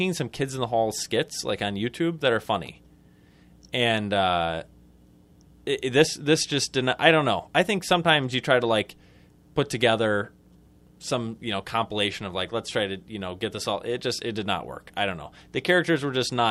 some Kids in the Hall skits like on YouTube that are funny, and uh, it, this this just didn't. I don't know. I think sometimes you try to like put together some you know compilation of like let's try to you know get this all. It just it did not work. I don't know. The characters were just not